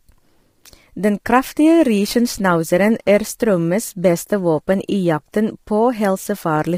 Den kraftige riesenschnauzeren er Strømmes beste våpen i jakten på helsefarlig